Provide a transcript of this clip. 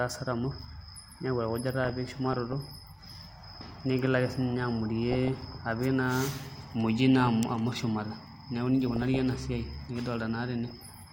orkujita amurr niigel apik emojioi apik shumata, neeku nijia ikunari ena siai nidolta naa tene.